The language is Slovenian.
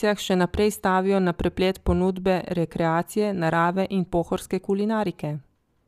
še naprej stavijo na preplet ponudbe rekreacije, narave in pohorske kulinarike.